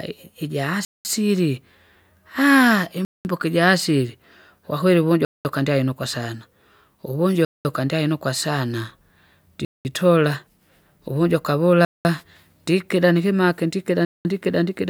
ijaasili, haa! imbuka ijaasili, kwakweli vunjuka ndyainuka sana, uvunjuka ndyainukwa sana, nditola, uvunjuka vula, ndikida nikimaki ndikida ndikida ndikida